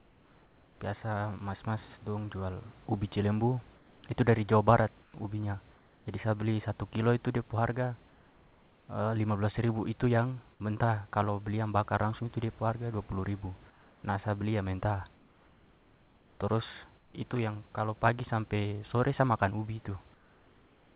biasa mas-mas dong jual ubi cilembu. Itu dari jawa barat ubinya. Jadi sa beli satu kilo itu da pu harga lima belas ribu. Itu yang mentah. Kalau beli yang bakar langsung tu da pu harga dua puluh ribu. Nah, sa beli yang mentah. Terus, itu yang kalau pagi sampai sore sa makan ubi itu.